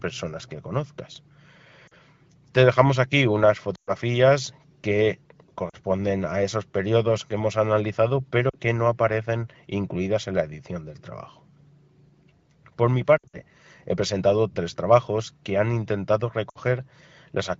personas que conozcas. Te dejamos aquí unas fotografías que corresponden a esos periodos que hemos analizado, pero que no aparecen incluidas en la edición del trabajo. Por mi parte, he presentado tres trabajos que han intentado recoger las